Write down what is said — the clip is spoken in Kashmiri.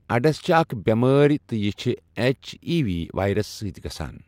اڈس چھ اَکھ بؠمٲری یہِ چھ ایچ ای وی وایرس سٟتؠ گھسان۔